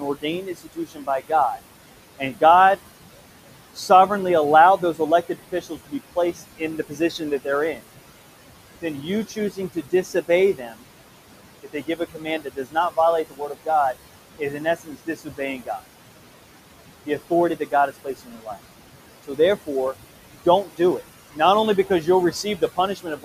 ordained institution by God, and God sovereignly allowed those elected officials to be placed in the position that they're in, then you choosing to disobey them if they give a command that does not violate the word of God is, in essence, disobeying God, the authority that God has placed in your life. So, therefore, don't do it. Not only because you'll receive the punishment of